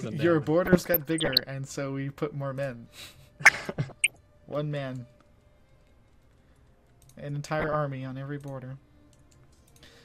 Your borders got bigger, and so we put more men. One man. An entire army on every border.